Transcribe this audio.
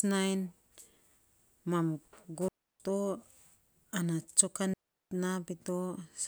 nainy mam goros to ana tsokinai naa mito sa